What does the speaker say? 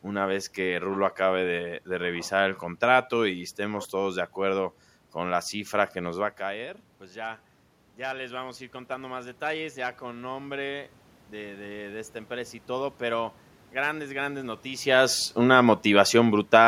una vez que Rulo acabe de, revisar el contrato y estemos todos de acuerdo con la cifra que nos va a caer, pues ya, ya les vamos a ir contando más detalles, ya con nombre de, de, de esta empresa y todo, pero grandes, grandes noticias, una motivación brutal,